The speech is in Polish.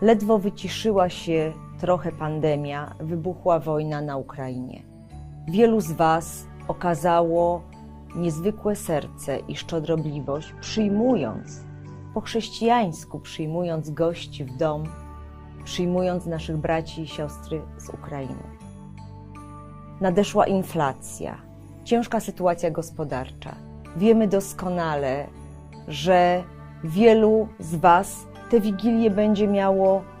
Ledwo wyciszyła się trochę pandemia, wybuchła wojna na Ukrainie. Wielu z Was okazało niezwykłe serce i szczodrobliwość, przyjmując po chrześcijańsku, przyjmując gości w dom, przyjmując naszych braci i siostry z Ukrainy. Nadeszła inflacja, ciężka sytuacja gospodarcza. Wiemy doskonale, że wielu z Was tę Wigilię będzie miało